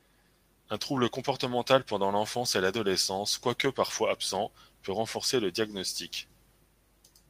Un trouble comportemental pendant l'enfance et l'adolescence, quoique parfois absent, peut renforcer le diagnostic.